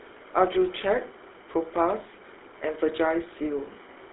Accucheck Propass and Vagisil